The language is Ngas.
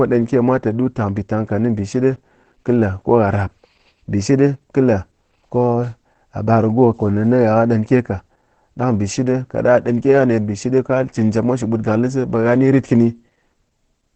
mwa ɗɨn ke mwa nté ɗun tang mɓi tang ka ne mbɨshit kɨ le ko ghá rap, mbɨshit kɨ le ko ghá bar go ko ne ghá dɨn ke ka ɗang mbɨshit kaɗang ghá ghá dɨn ke ghá ner mbɨshit ko ghá chɨn njɨp mwa shi but gaklɨs be ghá ni rit kɨni,